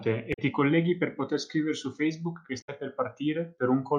e ti colleghi per poter scrivere su Facebook che stai per partire per un